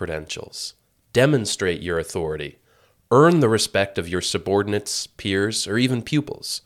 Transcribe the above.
credentials, demonstrate your authority, earn the respect of your subordinates, peers, or even pupils.